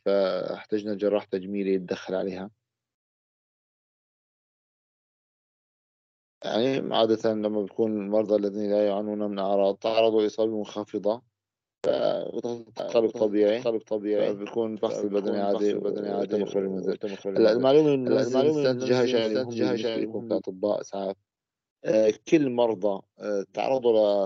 فاحتجنا جراح تجميلي يتدخّل عليها. يعني عادة لما بتكون المرضى الذين لا يعانون من أعراض تعرضوا لإصابة منخفضة وتقلب طبيعي فبيكون الفحص البدني عادي ويتم إخراج المنزل هلا المعلومة اللي هاي شغلة مهمة بالنسبة لكم كأطباء إسعاف آه، كل مرضى آه، تعرضوا